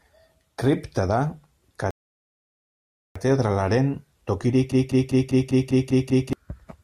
Kripta da katedralaren tokirik